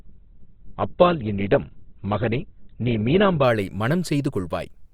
அப்பால் என்னிடம், மகனே, நீ மீனாம்பாளை மணஞ் செய்து கொள்வாய்.